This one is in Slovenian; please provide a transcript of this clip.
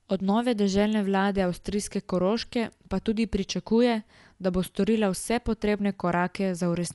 Od nove deželne vlade avstrijske Koroške pa tudi pričakuje, da bo storila vse potrebne korake za